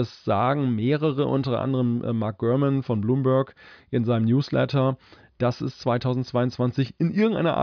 das sagen mehrere, unter anderem äh, Mark Gurman von Bloomberg in seinem Newsletter, dass es 2022 in irgendeiner Art